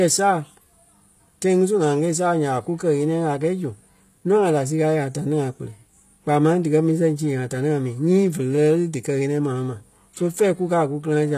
yɛ saa tãi ŋí su ŋa ńyɛɛ saa nya ɓa kú kɛ-ɣeniɛi ŋai kɛ́ zu nûa ŋai da sikalee ŋai ta ní ŋai kpele kpaa máŋ díkɛ mii sɛŋ sii ŋai ta ni ŋai mii nyii fe nɛ́lɛɛ ni dí kɛ-ɣeniɛi maa mɛni ma. So fɛ̀ɛ kukaa a kú gili-ŋa